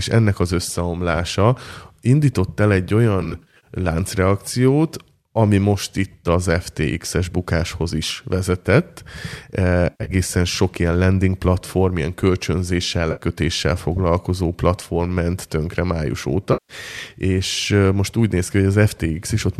ennek az összeomlása indított el egy olyan láncreakciót, ami most itt az FTX-es bukáshoz is vezetett. Egészen sok ilyen landing platform, ilyen kölcsönzéssel, lekötéssel foglalkozó platform ment tönkre május óta, és most úgy néz ki, hogy az FTX is ott